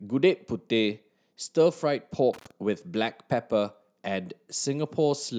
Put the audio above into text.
Gudeg Putih Stir Fried Pork With Black Pepper and Singapore